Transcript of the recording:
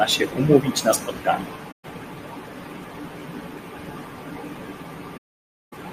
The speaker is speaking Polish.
się umówić na spotkanie.